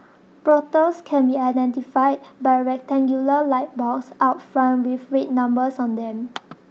brothels can be identified by a rectangular light box out front with red numbers on them